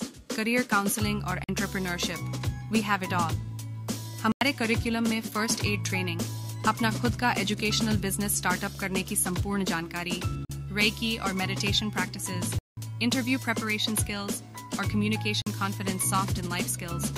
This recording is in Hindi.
करियर काउंसलिंग और entrepreneurship we have it all हमारे करिकुलम में फर्स्ट एड ट्रेनिंग अपना खुद का एजुकेशनल बिजनेस स्टार्टअप करने की संपूर्ण जानकारी रेकी और meditation practices, interview preparation skills और communication confidence soft and life skills